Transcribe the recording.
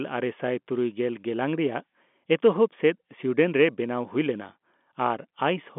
ᱜᱮᱞᱟᱨᱮᱥᱟᱭ ᱛᱩᱨᱩᱭᱜᱮᱞ ᱜᱮᱞᱟᱝ ᱨᱮᱭᱟᱜ ᱮᱛᱚᱦᱚᱵᱽ ᱥᱮᱫ ᱥᱩᱭᱰᱮᱱᱨᱮ ᱵᱮᱱᱟᱣ ᱦᱩᱭᱞᱮᱱᱟ ᱟᱨ ᱟᱭᱤᱥ